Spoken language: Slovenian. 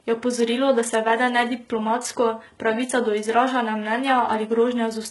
Je opozorilo, da se vede nediplomatsko, pravica do izražanja mnenja ali grožnja z